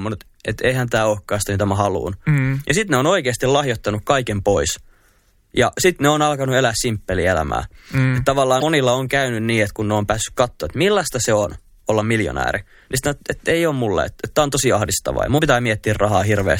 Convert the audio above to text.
huomannut, että eihän tämä olekaan sitä, mitä mä haluan. Mm. Ja sitten ne on oikeasti lahjoittanut kaiken pois. Ja sitten ne on alkanut elää simppeli elämää. Mm. tavallaan monilla on käynyt niin, että kun ne on päässyt katsoa, että millaista se on – olla miljonääri. Niin sitten että ei ole mulle, että, että tämä on tosi ahdistavaa ja mun pitää miettiä rahaa hirveästi.